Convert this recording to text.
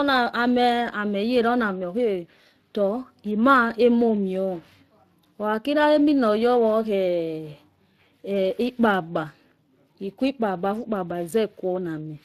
na ame yo erai ariome okhe tor. ima. emo omo yowo. okha kila ikpakpa ego. aza afu ulepa ukpa kuo na ame.